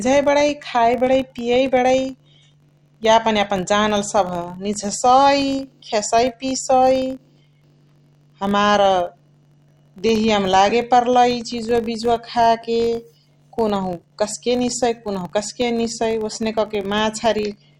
निझाइ बणै खाइ बणै पियइ बणै यापन यापन जानल सभ निझासइ खेसइ पिसइ । हमार देहिया मा लागे पर्लइ इय चिजुवा बिजुवा खाके कुनहु कस्के निझासइ कुनहु कस्के निझासइ । ओसने क के माछरी